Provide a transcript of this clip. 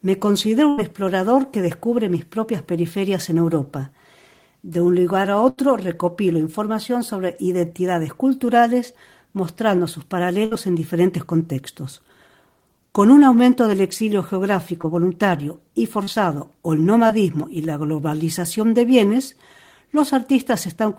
Me considero un explorador que descubre mis propias periferias en Europa. De un lugar a otro recopilo información sobre identidades culturales, mostrando sus paralelos en diferentes contextos. Con un aumento del exilio geográfico voluntario y forzado, o el nomadismo y la globalización de bienes, los artistas están